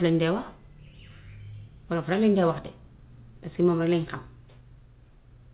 lañ dee wax. Olof rekk lañ dee wax paski moom rekk lañ xam.